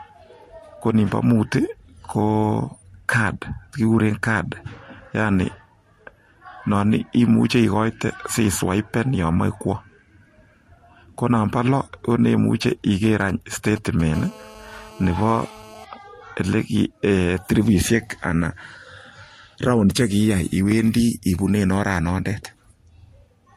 kor ninbo mut ko card kigure card yani non imuche igoite si swaiben yon moe kwo, ko non bo lo konemuche iger any statement nebo tiribisiek ana round che kiiyai iwendi ibunen oranondet.